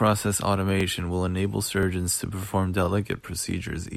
process automation will enable surgeons to perform delicate procedures